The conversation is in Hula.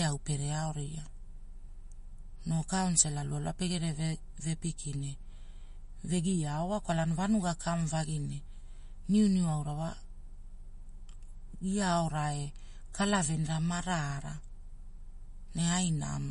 au pere ao ria. Noo kaonsela lua lua pegere vepiki, vegia ao wa, kwalana venuga kamu vagi ne, niu niu aura wa, ia aorai, kalavenira mara ara, ne ai nama,